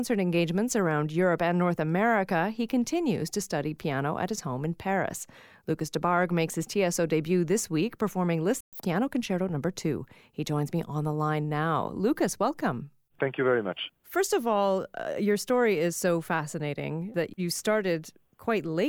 engagements around Europe and North America, he continues to study piano at his home in Paris. Lucas Debargue makes his TSO debut this week performing Liszt's Piano Concerto No. 2. He joins me on the line now. Lucas, welcome. Thank you very much. First of all, uh, your story is so fascinating that you started quite late